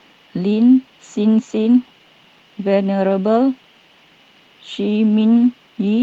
Lin Hsin Hsin Venerable Shi Ming Yi